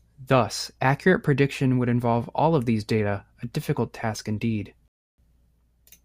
Thus, accurate prediction would involve all of these data, a difficult task indeed.